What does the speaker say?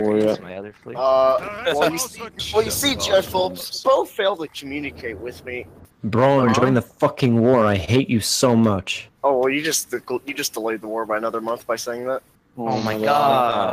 war yet? My other fleet. Uh, well, you see, well, you see Joe failed to communicate with me. Bro, join the fucking war. I hate you so much. Oh well, you just you just delayed the war by another month by saying that. Oh, oh my god.